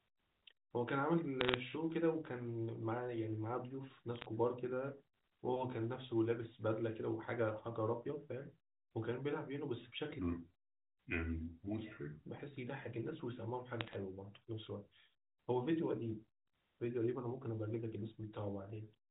هو كان عامل شو كده وكان معاه يعني معاه ضيوف ناس كبار كده وهو كان نفسه لابس بدلة كده وحاجة حجر أبيض فاهم وكان بيلعب بيانو بس بشكل يعني مضحك بحيث يضحك الناس ويسمعهم حاجة حلوة برضه في نفس الوقت هو فيديو قديم فيديو قديم أنا ممكن أبقى أجيب لك الاسم بتاعه بعدين